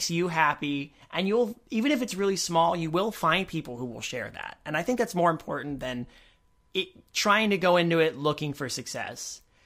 you happy, and you'll even if it's really small, you will find people who will share that. And I think that's more important than it, trying to go into it looking for success